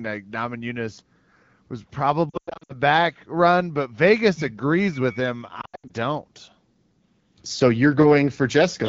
like Naman was probably on the back run, but Vegas agrees with him. I don't. So you're going for Jessica